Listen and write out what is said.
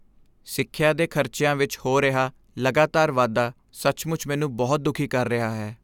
ਸਿੱਖਿਆ ਦੇ ਖ਼ਰਚਿਆਂ ਵਿੱਚ ਹੋ ਰਿਹਾ ਲਗਾਤਾਰ ਵਾਧਾ ਸੱਚਮੁੱਚ ਮੈਨੂੰ ਬਹੁਤ ਦੁਖੀ ਕਰ ਰਿਹਾ ਹੈ।